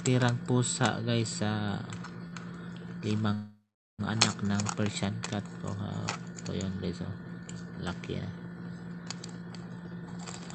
natirang pusa guys sa uh, limang anak ng Persian cat. Oh, uh, ah, so yan guys. Oh. Laki na. Ah.